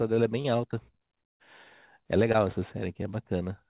dela é bem alta. É legal essa série aqui, é bacana.